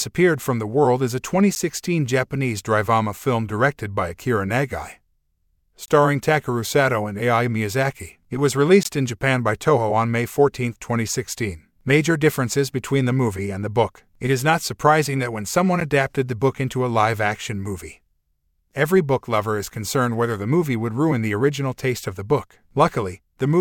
Disappeared from the World is a 2016 Japanese drama film directed by Akira Nagai. Starring Takeru Satoh and Aoi Miyazaki, it was released in Japan by Toho on May 14, 2016. Major differences between the movie and the book. It is not surprising that when someone adapted the book into a live action movie, every book lover is concerned whether the movie would ruin the original taste of the book. Luckily, the movie